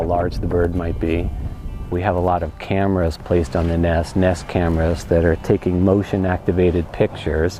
large the bird might be. We have a lot of cameras placed on the nest, nest cameras that are taking motion activated pictures,